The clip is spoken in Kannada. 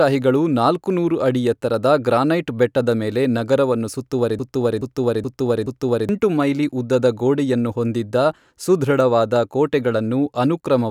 ಕುತುಬ್ಷಾಹಿಗಳು ನಾಲ್ಕು ನೂರು ಅಡಿ ಎತ್ತರದ ಗ್ರಾನೈಟ್ ಬೆಟ್ಟದ ಮೇಲೆ ನಗರವನ್ನು ಸುತ್ತುವರೆದಿರುವ ಎಂಟು ಮೈಲಿ ಉದ್ದದ ಗೋಡೆಯನ್ನು ಹೊಂದಿದ್ದ ಸುದೃಢವಾದ ಕೋಟೆಗಳನ್ನು ಅನುಕ್ರಮವಾಗಿ